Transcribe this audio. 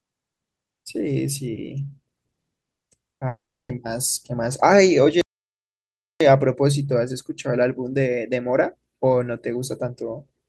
Sí, sí. A más? ¿Qué más? Ay, oye, a propósito, ¿has escuchado el álbum de, de Mora? ¿O no te gusta tanto